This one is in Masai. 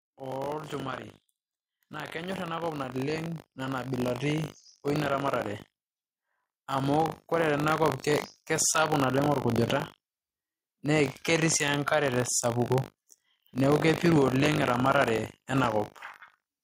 oolchumari. naa kenyor ena kop oleng' nena abilaritin eina ramatere. amu ore tena kop keisapuk naleng' orkujita. naa ketii sii enkare te sapuko.